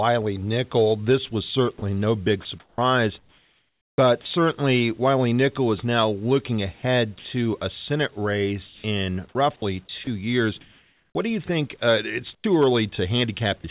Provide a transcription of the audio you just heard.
Wiley Nickel. This was certainly no big surprise, but certainly Wiley Nickel is now looking ahead to a Senate race in roughly two years. What do you think? Uh, it's too early to handicap his